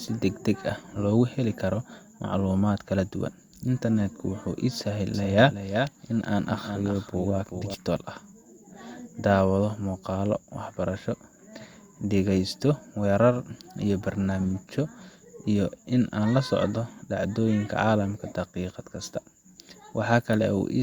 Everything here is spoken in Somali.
si degdeg ah loogu heli karo macluumaad kala duwan. internet ku wuxuu ii sahlayaa in aan akhriyo buugaag digital ah, daawado muuqaallo waxbarasho, dhegaysto warar iyo barnaamijyo, iyo in aan la socdo dhacdooyinka caalamka daqiiqad kasta. Waxa kale oo uu ii